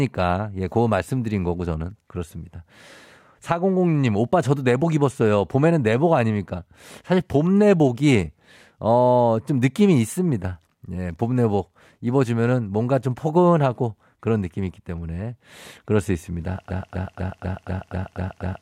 하니까 예, 그거 말씀드린 거고 저는 그렇습니다. 4006님, 오빠 저도 내복 입었어요. 봄에는 내복 아닙니까? 사실 봄 내복이, 어, 좀 느낌이 있습니다. 예, 봄 내복 입어주면은 뭔가 좀 포근하고 그런 느낌이 있기 때문에 그럴 수 있습니다.